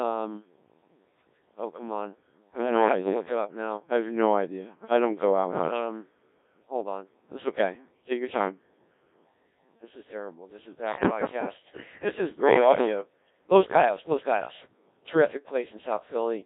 Um, oh come on, I have no idea. I have idea. to look it up now. I have no idea. I don't go out much. Um, hold on. That's okay. Take your time. This is terrible. This is bad podcast. this is great audio. audio. Los Gallos, Los Gallos. Terrific place in South Philly.